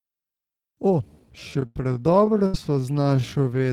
O, še predobro sva z našo vedela